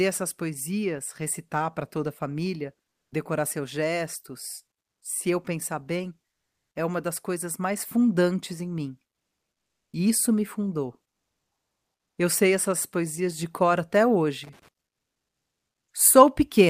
essas poesias, recitar para toda a família, decorar seus gestos, se eu pensar bem, é uma das coisas mais fundantes em mim. Isso me fundou. Eu sei essas poesias de cor até hoje, Sou pequena,